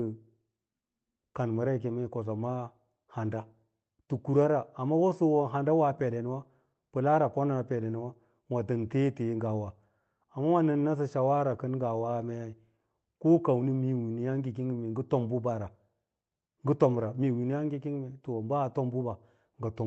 kanmɚra mee ko tɚ baa handawa tɚ kurara, wa a tɚ wosɚ wa hanɗa peɗɚn wà pɚlaara konaa pɚɗɚnwà wà fɚn tee-tee ngawa, wà nɚn nasɚ shawara kɚnwà mee ko kammi mee wineyààge yi kêê ngɚ mee ngɚ tom bɚ ɓara, ngɚ tom ra, mee winyààge yi kêê ngɚ mee ɓaa a tom bɚɓa maa ngɚ